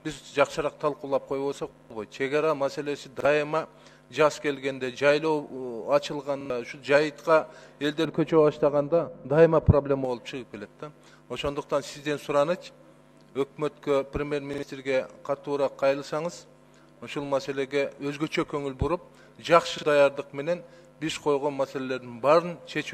біз жақсырақ талқылап қойып отырсақ чек шекара мәселесі дайыма жаз келгенде жайлау ашылғанда жайытқа элдер көчө баштаганда дайыма проблема болуп чыгып келет да ошондуктан сизден сураныч өкмөткө премьер министрге катуураак кайрылсаңыз ушул маселеге өзгөчө көңүл буруп жакшы даярдык менен биз койгон маселелердин баарын чечүүгө